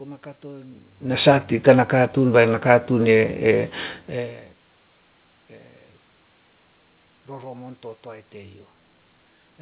koma kato in nasah tin kana katuun bei nakatuun e rorom on to toae teyouh.